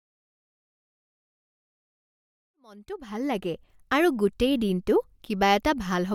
ৰাতিপুৱা কঠিন ব্যায়াম কৰিলে মোৰ মনটো ভাল লাগে আৰু গোটেই দিনটো কিবা এটা ভাল